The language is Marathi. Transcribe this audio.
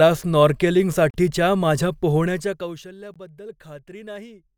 स्नॉर्केलिंगसाठीच्या माझ्या पोहण्याच्या कौशल्याबद्दल खात्री नाही.